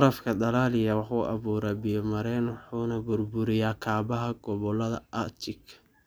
Barafka dhalaaliya wuxuu abuuraa biyo-mareen wuxuuna burburiyaa kaabayaasha gobollada Arctic.